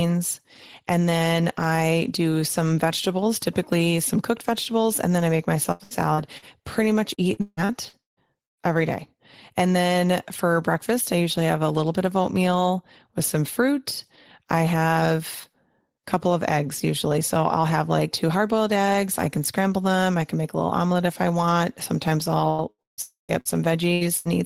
beans. And then I do some vegetables, typically some cooked vegetables, and then I make myself a salad. Pretty much eat that every day. And then for breakfast, I usually have a little bit of oatmeal with some fruit. I have a couple of eggs usually. So I'll have like two hard boiled eggs. I can scramble them. I can make a little omelet if I want. Sometimes I'll up some veggies and eat